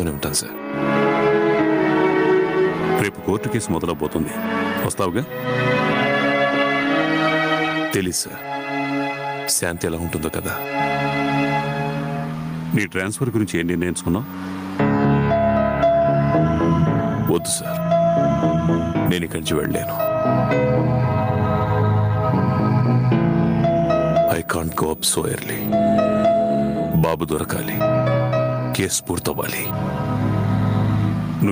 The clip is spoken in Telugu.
ఉంటాను సార్ రేపు కోర్టు కేసు మొదలవబోతుంది వస్తావుగా తెలుసా శాంతి ఎలా ఉంటుందో కదా నీ ట్రాన్స్ఫర్ గురించి ఏం నిర్ణయించుకున్నావు వద్దు సార్ నేను ఇక్కడి నుంచి వెళ్ళాను I can't go up so early బాబు దొరకాలి కేసు పూర్తవ్వాలి